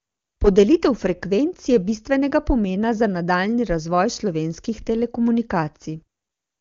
Podelitev frekvenc je bistvenega pomena za nadaljnji razvoj slovenskih telekomunikacij.